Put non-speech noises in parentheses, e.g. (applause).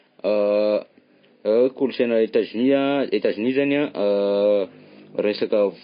(hesitation) (hesitation) Kolonsaina Etats-unis, Etats-unis zany an resaka